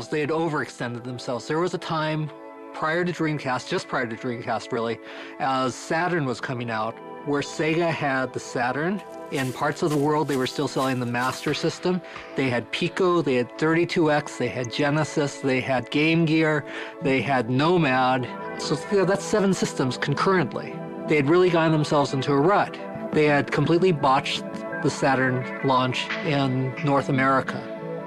they had overextended themselves. There was a time prior to Dreamcast, just prior to Dreamcast really, as Saturn was coming out, where Sega had the Saturn. In parts of the world, they were still selling the Master System. They had Pico, they had 32X, they had Genesis, they had Game Gear, they had Nomad. So that's seven systems concurrently. They had really gotten themselves into a rut. They had completely botched the Saturn launch in North America.